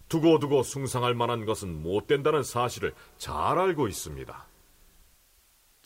두고두고 숭상할 만한 것은 못 된다는 사실을 잘 알고 있습니다.